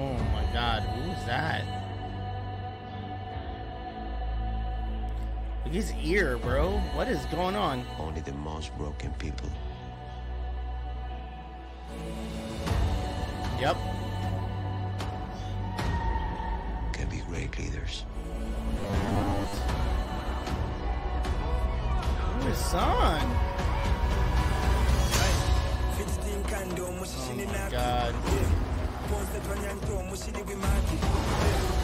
my god, who's that? Look his ear, bro. What is going on? Only the most broken people. Yep. son. Oh my God.